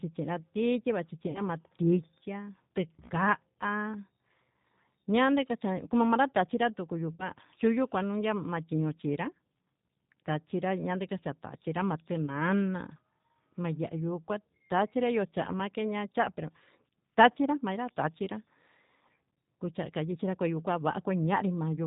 chi vatichí tachinra matichí, ya'á teka'a ñande kacha kono nachenrá tuu tuyuu kua tuyu manuyá chino chi'a tachinra yandé yachatenra machená na'a mayuya tachinrá yuu kama machenrá tachinra ma'a tachinrá kucha'a kayechenrá kuchiña'a maí ñanrí mayuu